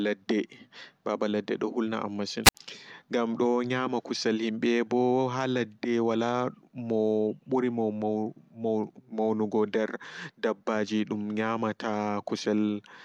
ladde ɓaɓa ladde do hulna am masin gam do nyama kusel himɓe ɓo ha ladde wala mo murimo mo mo mo mo monugo deer daɓɓaji dum nyamata a kusel